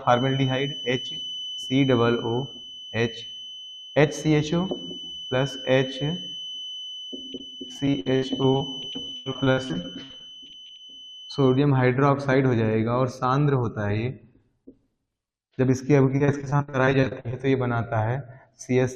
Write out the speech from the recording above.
formaldehyde H C double O H H C H O plus H C H O और plus sodium hydroxide हो जाएगा और सांद्र होता है ये जब इसकी अभिक्रिया इसके साथ कराई जाती है तो ये बनाता है सी एस